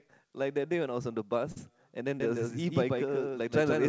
like that day when I was on the bus and then there is a ebiker like try to chase the